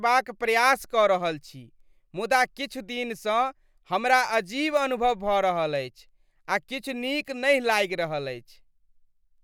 सोचबाक प्रयास कऽ रहल छी मुदा किछु दिनसँ हमरा अजीब अनुभव भऽ रहल अछि आ किछु नीक नहि लागि रहल अछि।